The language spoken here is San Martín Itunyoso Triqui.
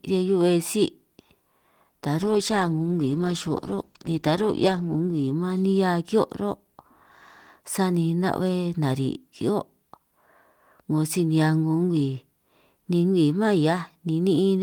riñan hiu'be síj taj rún' xa 'ngo ngwii man xo' ruhuo' ta rún' 'hiaj 'ngo ngwii man nihia kihio' ro', sani na'be nari' ki'hio' 'ngo sinihia 'ngo ngwii, ni ngwii mán hiaj ni ni'in